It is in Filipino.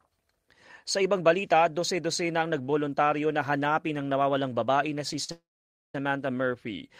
Sa ibang balita, dose-dose na ang nagboluntaryo na hanapin ang nawawalang babae na si Samantha Murphy